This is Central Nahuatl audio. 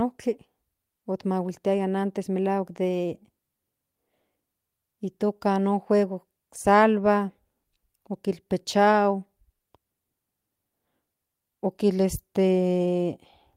otkli otmahiltiaya antes den itoka salva okil pechao okil este